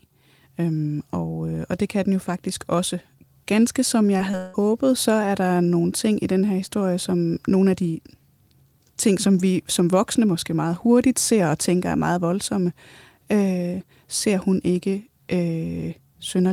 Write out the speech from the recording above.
Øhm, og, øh, og det kan den jo faktisk også. Ganske som jeg havde håbet, så er der nogle ting i den her historie, som nogle af de ting, som vi som voksne måske meget hurtigt ser og tænker er meget voldsomme, øh, ser hun ikke øh, synderligt.